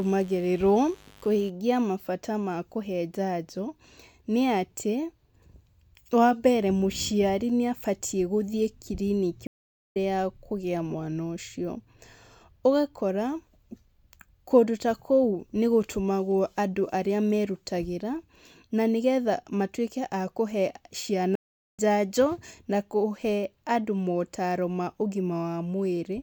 marũmagĩrĩrũo kũhingia mabata ma kũhe njanjo nĩ atĩ, wa mbere mũciari nĩ abatie gũthiĩ kiriniki ya kũgĩa mwana ũcio. Ũgakora kũndũ ta kũu nĩ gũtũmagwo andũ arĩa merutagĩra na nĩ getha matuĩke a kũhe ciana njanjo, na kũhe andũ motaro ma ũgima wa mwĩrĩ,